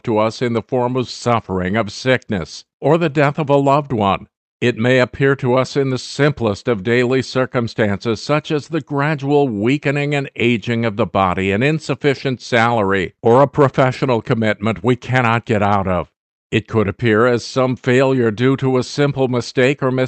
to us in the form of suffering, of sickness, or the death of a loved one, it may appear to us in the simplest of daily circumstances, such as the gradual weakening and aging of the body, an insufficient salary, or a professional commitment we cannot get out of. It could appear as some failure due to a simple mistake or